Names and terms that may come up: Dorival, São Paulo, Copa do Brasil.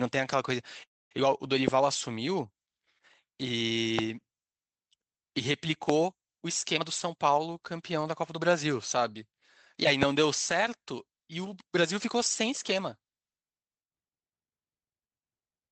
não tem aquela coisa. Igual o Dorival assumiu e, e replicou o esquema do São Paulo campeão da Copa do Brasil, sabe? E aí não deu certo e o Brasil ficou sem esquema.